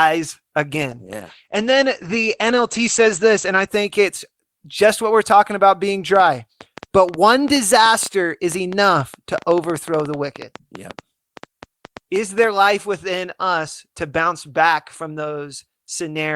rise again. Yeah. And then the NLT says this, and I think it's just what we're talking about being dry. But one disaster is enough to overthrow the wicked. Yep. Is there life within us to bounce back from those scenarios?